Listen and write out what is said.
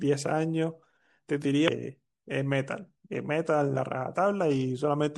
10 años, te diría que es metal. Es metal la rajatabla y solamente